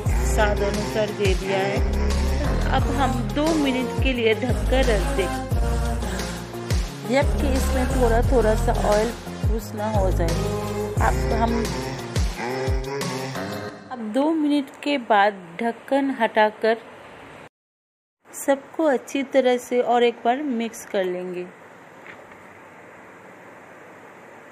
स्वाद अनुसार दे दिया है अब हम दो मिनट के लिए ढककर रख दें जबकि इसमें थोड़ा थोड़ा सा ऑयल घुसना हो जाए अब हम अब दो मिनट के बाद ढक्कन हटाकर सबको अच्छी तरह से और एक बार मिक्स कर लेंगे